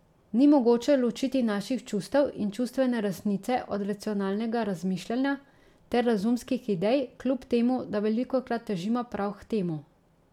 Ni mogoče ločiti naših čustev in čustvene resnice od racionalnega razmišljanja ter razumskih idej, kljub temu da velikokrat težimo prav k temu.